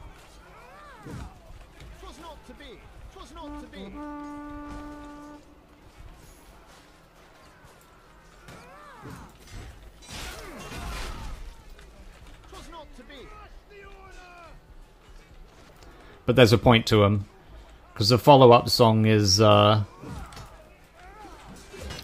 But there's a point to him. Because the follow-up song is... Uh...